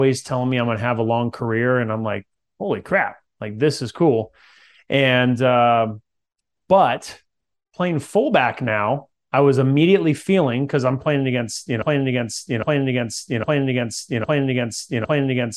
telling me I'm going to have a long career. And I'm like, holy crap, like this is cool. And, uh, but playing fullback now, I was immediately feeling because I'm playing against, you And,